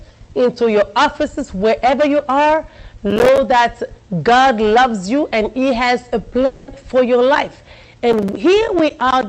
into your offices, wherever you are. Know that God loves you and He has a plan for your life. And here we are,